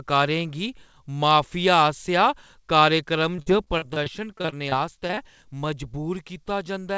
अदाकारें गी माफिया आसेआ कार्यक्रमें च प्रदर्शन करने आस्तै मजबूर कीता जंदा